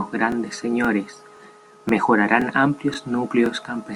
grandes señores; mejoraran amplios núcleos